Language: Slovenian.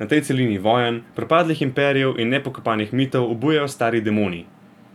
na tej celini vojn, propadlih imperijev in nepokopanih mitov, obujajo stari demoni.